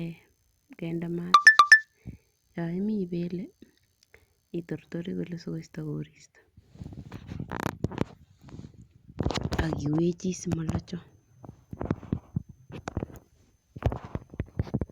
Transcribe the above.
kende maat yon imii ibele ketortori kole sikoisto koristo ak iwechii simolocho